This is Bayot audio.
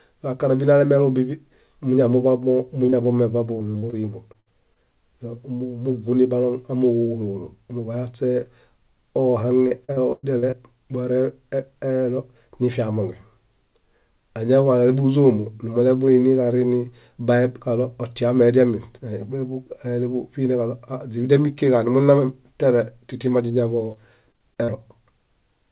biḃakara minalemelobiḃi, muñamuḃabo muñameḃabo numurimbo. É- mugũ niḃaloŋ amooġo úlu úlu. Muḃayaśe ohaŋeelodele bareɭo nifiamonge. Áñaḃaleḃuzomo, numuleḃuiniġarini baeb kaɭo otia ameediamin, áileḃuṗiineġaɭo źimidemikiġaa numunameme, tere tĩtiman źiñaboo ero.